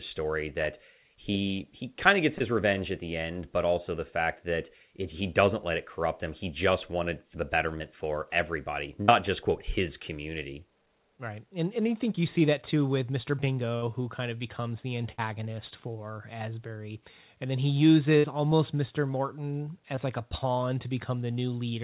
story that he he kind of gets his revenge at the end, but also the fact that it, he doesn't let it corrupt him. He just wanted the betterment for everybody, not just quote his community. Right, and and I think you see that too with Mister Bingo, who kind of becomes the antagonist for Asbury, and then he uses almost Mister Morton as like a pawn to become the new leader